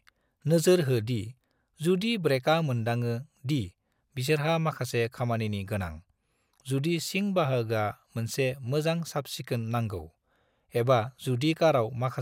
नोजोर हो दि जुदि ब्रेका मोन्दाङो दि बिसोरहा माखासे खामानिनि गोनां, जुदि सिं बाहागोआ मोनसे मोजां साफसिखोन नांगौ, एबा जुदि काराव माखासे